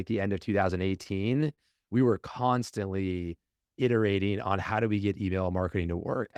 the end of 2018, we were constantly iterating on how do we get email marketing to work. I